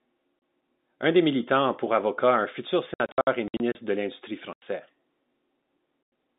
Un des militants a pour avocat un futur sénateur et ministre de l'Industrie français.